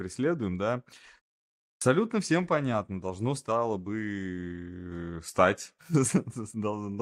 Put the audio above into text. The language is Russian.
преследуем, да. Абсолютно всем понятно, должно стало бы стать, должно